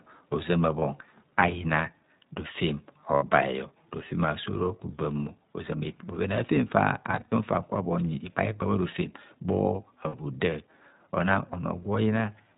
ozama bhon ayina rofem hobai, rofem aso roku bam ozoma bhoven a'fen fator fa kabho yi ikpai kpa bharofem bho habhoda ona onor gwo yina